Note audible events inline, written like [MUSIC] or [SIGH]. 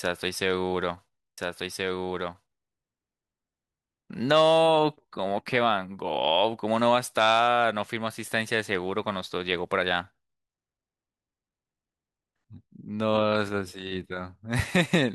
sa- estoy seguro. No, ¿cómo que Van Gogh? ¿Cómo no va a estar? No firmó asistencia de seguro cuando usted llegó por allá. No, Sosito. [LAUGHS]